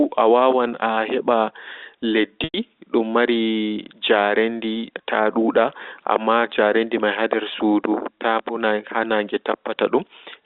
awawan a heɓa leddi dummari jaarendi ta duda amma jarendi mai aheɓa susu ta tawona ha nange tappata dum